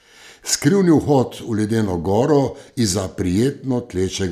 Skrivni vhod v ledeno goro izza prijetno tlečega